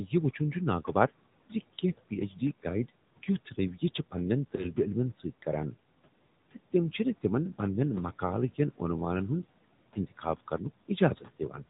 یہ وٕچھن چھ ناگوار ز کینٛہہ پی ایچ ڈی گایڈ کیُتھ رٔویہ چھ پنٛنیٚن طٲلب علمن سۭتۍ کران تہٕ تم چھنہٕ تمن پنٛنین مقالہ کین عنوانن ہنٛد انتخاب کرنک اجازت دوان۔